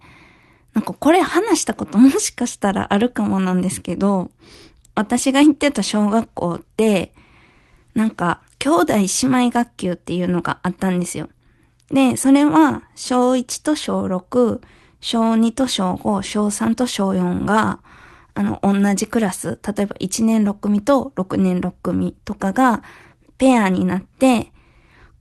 なんかこれ話したこと もしかしたらあるかもなんですけど、私が行ってた小学校って、なんか兄弟姉妹学級っていうのがあったんですよ。で、それは小1と小6、小2と小5、小3と小4が、あの、同じクラス、例えば1年6組と6年6組とかが、ペアになって、